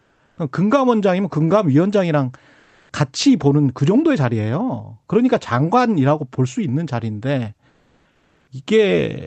금감원장이면 금감위원장이랑 같이 보는 그 정도의 자리예요. 그러니까 장관이라고 볼 수 있는 자리인데 이게